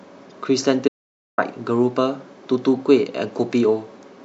Chrysanthemum Fried Grouper Tutu Kueh and Kopi O